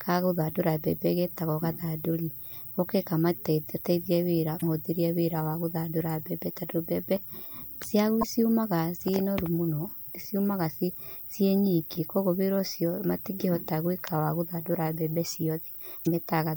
ka gũthandũra mbembe getagwo gathandũri, goke kamateithateithie wĩra kamahũthĩrie wĩra wa gũthandũra mbembe, tondũ mbembe cia gwitũ ciumaga ciĩ noru mũno, nĩciumaga ciĩ nying, ĩ koguo wĩra ũcio matingĩhota gwĩka wa gũthandũra mbembe ciothe metaga